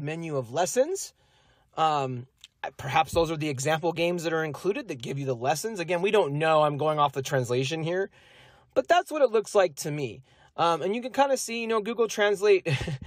menu of lessons. Um, perhaps those are the example games that are included that give you the lessons. Again, we don't know. I'm going off the translation here, but that's what it looks like to me. Um, and you can kind of see, you know, Google Translate